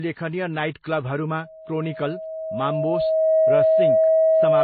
उल्लेखनीय नाइटक्लबहरूमा Chronicle, Mambos र सिङ्क